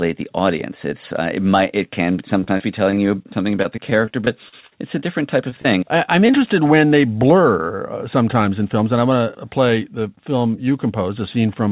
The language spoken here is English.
the audience it's uh, it might it can sometimes be telling you something about the character but it's a different type of thing I, am interested when they blur uh, sometimes in films and i am going to play the film you composed a scene from